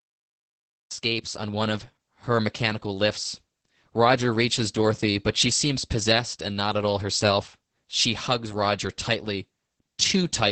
escapes on one of her mechanical lifts. Roger reaches Dorothy, but she seems possessed and not at all herself. She hugs Roger tightly, too